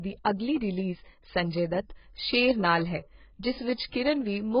ਦੀ ਅਗਲੀ ਰਿਲੀਜ਼ ਸੰਜੇ ਦੱਤ, ਸ਼ੇਰ ਨਾਲ ਹੈ, ਜਿਸ ਵਿੱਚ ਕੀਰਨ ਵੀ